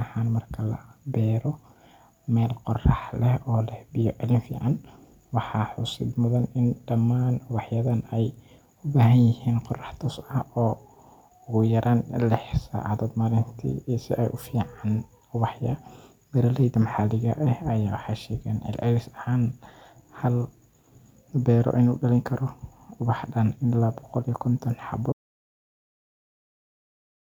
ahaan marka la beero meel qorax leh oo leh biyo celin fiican. Waxaa xusid mudan in dhammaan ubaxyadan ay u baahan yihiin qorrax toos ah ugu yaraan lix saacadood maalintii si ay si fiican u baxaan. Beeraleyda maxalliga ah waxay sheegeen in celcelis ahaan hal beero uu dhalin karo ubax dhan ilaa boqol iyo konton xabbo